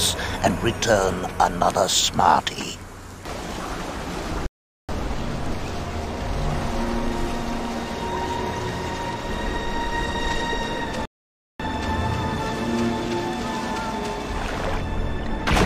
and return another smartie.